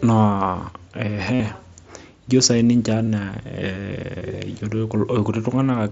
na etiu ninche anaa irkuti tunganak